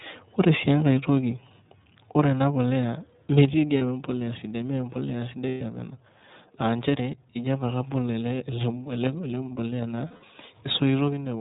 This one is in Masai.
Ore si enkae toki, ore ena bolea metii dii apa ebolea sidai mee ebolea sidai apa ena. Ah nchere ijo apa ake abol ele bole a naa, isoitok inepu